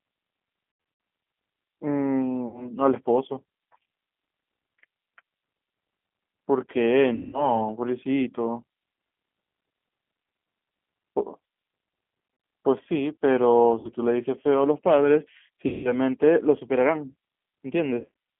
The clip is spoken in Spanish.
Mm, al esposo. ¿Por qué? pobrecito. Po- Pues sí, pero tú le dices feo a los padres, simplemente lo superarán. ¿Entiendes?